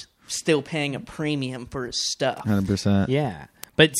still paying a premium for his stuff. Hundred percent. Yeah. But